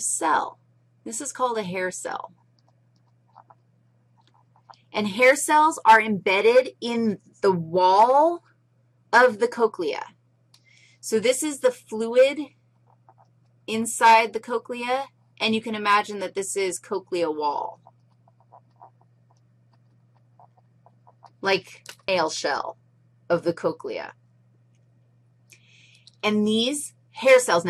cell. This is called a hair cell. And hair cells are embedded in the wall of the cochlea. So this is the fluid inside the cochlea, and you can imagine that this is cochlea wall, like snail shell of the cochlea. And these hair cells,